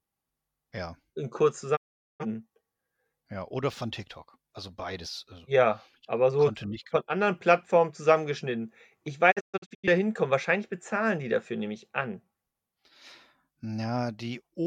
Ja. Und kurz zusammengeschnitten. Ja, oder von TikTok. Also beides. Also ja, aber so von anderen Plattformen zusammengeschnitten. Ich weiß auch nicht, wie die da hinkommen. Wahrscheinlich bezahlen die dafür, nehme ich an. Na, die